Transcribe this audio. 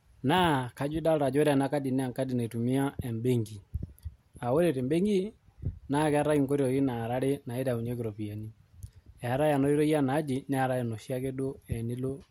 kajo edolita Ajo enkadi naitumi tee [benki aa ore tee benki naa keetae nkoitoi are naitaunyieki eropiani etae enkoitoi ena adi neetae enoshiake oitoi tenilo